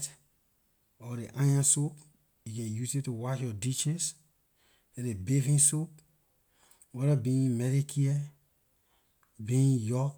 or ley iron soap you can use to wash yor dishes and ley bathing soap whether been medicare been york